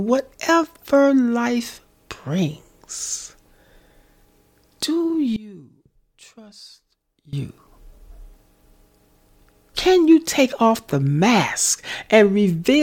whatever life brings. Do you trust you? Can you take off the mask and reveal